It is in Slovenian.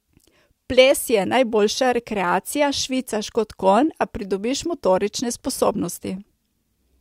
Ples je najboljša rekreacija, švicaš kot konj, a pridobiš motorične sposobnosti.